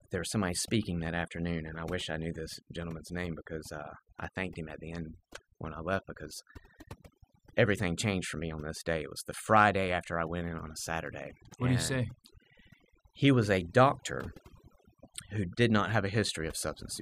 There was somebody speaking that afternoon, and I wish I knew this gentleman's name because uh, I thanked him at the end when I left because everything changed for me on this day. It was the Friday after I went in on a Saturday. What did he say? He was a doctor who did not have a history of substance